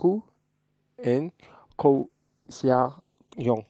Khoo and Koeh Sia Yong